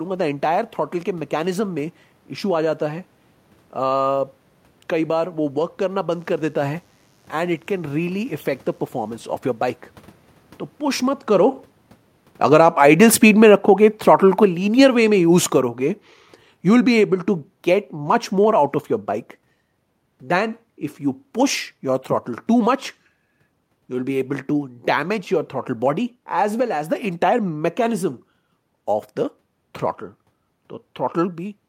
करूंगा the entire throttle के mechanism में इशू आ जाता है uh, कई बार वो वर्क करना बंद कर देता है and it can really effect the performance of your bike तो पुश मत करो अगर आप आइडियल स्पीड में रखोगे थ्रॉटल को लीनियर वे में यूज़ करोगे you will be able to get much more out of your bike than if you push your throttle too much, you'll be able to damage your throttle body as well as the entire mechanism of the throttle. तो throttle भी